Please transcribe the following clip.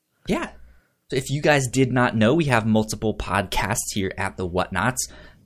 yeah. So if you guys did not know, we have multiple podcasts here at the Whatnauts.